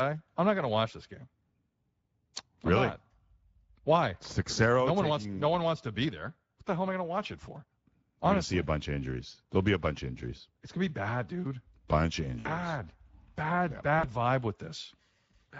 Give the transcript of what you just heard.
guy. I'm not going to watch this game. I'm really? Not. Why? Seixeiro. No one taking... wants. No one wants to be there. What the hell am I going to watch it for? Honestly, see a bunch of injuries. There'll be a bunch of injuries. It's gonna be bad, dude. Bunch of injuries. Bad, bad, yeah. bad vibe with this.